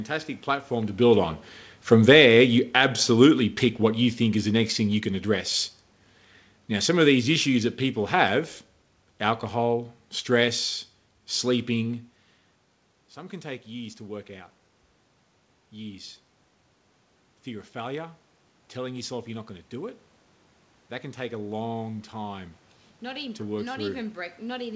fantastic platform to build on. From there, you absolutely pick what you think is the next thing you can address. Now, some of these issues that people have alcohol, stress, sleeping some can take years to work out. Years. Fear of failure, telling yourself you're not going to do it, that can take a long time. Not even to work not through. even break not eating